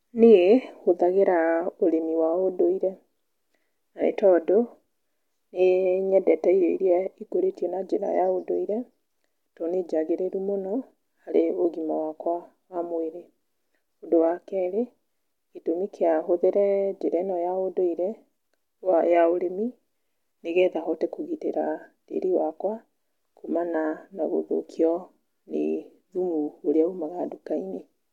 Niĩ hũthagĩra ũrĩmi wa ũndũire na nĩ tondũ nĩnyendete irio iria ikũrĩtio na njĩra ya ũndũire, tondũ nĩ njagĩrĩru mũno harĩ ũgima wakwa wa mwĩrĩ. Ũndũ wa kerĩ, gĩtũmi kĩa hũthĩre njĩra ĩno ya ũndũire ya ũrĩmi nĩgetha hote kũgitĩra tĩri wakwa kũmana na gũthũkio nĩ thumu ũria umaga nduka-inĩ.